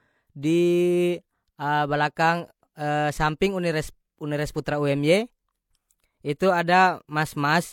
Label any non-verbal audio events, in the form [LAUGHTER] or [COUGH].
di [HESITATION] balakang [HESITATION] sampiing unires- unires putra umy itu ada mas-mas